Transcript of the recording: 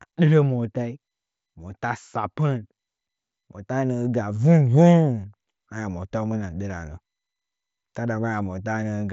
ɗɨre motai mota tsappɚn matanɚ’ɚ ga vung vung maya motaunɚngɚn dɨranɚ taɗa maya matanɚ’